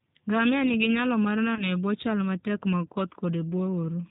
Ngamia nigi nyalo mar nano e bwo chal matek mag koth koda e bwo oro.